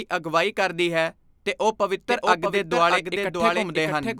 ਅਗਵਾਈ ਕਰਦੀ ਹੈ ਤੇ ਉਹ ਪਵਿੱਤਰ ਅੱਗ ਦੇ ਦੁਆਲੇ ਇਕੱਠੇ ਘੁੰਮਦੇ ਹਨ।